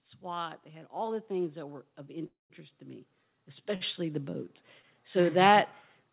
SWAT. They had all the things that were of interest to me, especially the boats. So that